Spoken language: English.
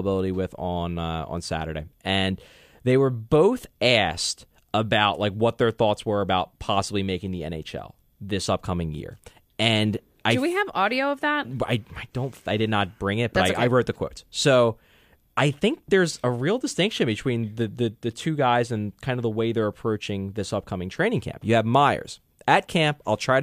availability with on uh, on Saturday, and they were both asked about like what their thoughts were about possibly making the NHL this upcoming year, and do we have audio of that? I, I don't. I did not bring it, but okay. I, wrote the quotes. So I think there's a real distinction between the, the, the two guys and kind of the way they're approaching this upcoming training camp. You have Myers. At camp, I'll try to